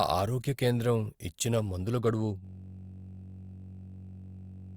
ఆరోగ్య కేంద్రం ఇచ్చిన మందుల గడువు